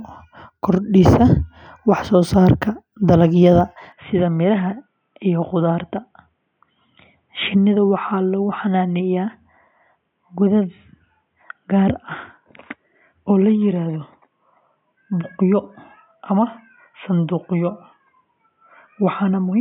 kordhisa wax-soosaarka dalagyada sida miraha iyo khudradda. Shinnida waxaa lagu xanaaneeyaa godad gaar ah oo la yiraahdo buqyo ama sanduuqyo, waxaana